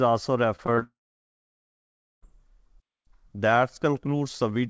also referred That concludes the